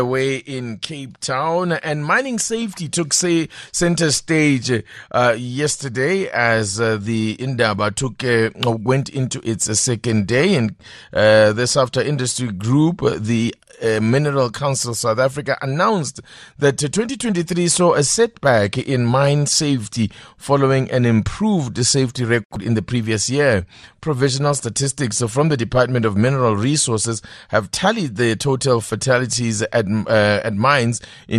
underway in Cape Town. And mining safety took say, center stage uh, yesterday as uh, the indaba took uh, went into its second day. And uh, this after industry group, the uh, Mineral Council South Africa announced that uh, 2023 saw a setback in mine safety following an improved safety record in the previous year. Provisional statistics from the Department of Mineral Resources have tallied the total fatalities at, uh, at mines in